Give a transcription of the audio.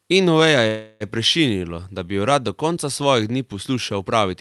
In Oveja je prešinilo, da bi jo rad do konca svojih dni poslušal praviti